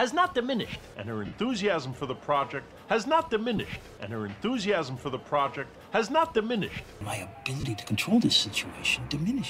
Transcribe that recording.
has not diminished, and her enthusiasm for the project has not diminished, and her enthusiasm for the project has not diminished. My ability to control this situation diminishes.